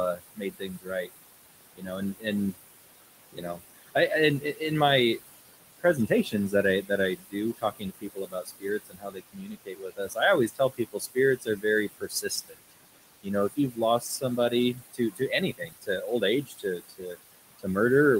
uh made things right. You know, and and you know i and in my presentations that i that i do talking to people about spirits and how they communicate with us i always tell people spirits are very persistent you know if you've lost somebody to to anything to old age to to to murder